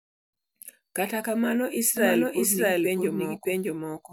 Kata kamano, Israel pod nigi penjo moko.